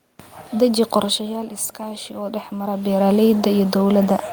Deji qorshayaal iskaashi oo dhexmara beeralayda iyo dawladda.